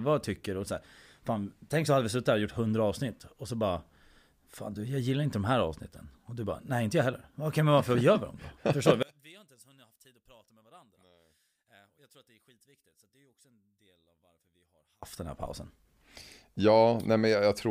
tycker. Och så här. Fan, tänk så hade vi suttit där och gjort 100 avsnitt. Och så bara Fan du, jag gillar inte de här avsnitten. Och du bara, nej inte jag heller. Okej men varför gör vi dem då? Förstår du? Vi har inte ens hunnit haft tid att prata med varandra. Eh, och jag tror att det är skitviktigt. Så det är också en del av varför vi har haft den här pausen. Ja, nej men jag, jag tror